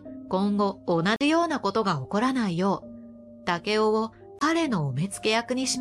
今後同じようなことが起こらないよう、竹雄を彼のお目付け役にし